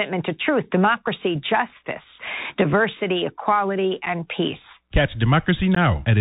commitment to truth, democracy, justice, diversity, equality, and peace. Catch Democracy Now! at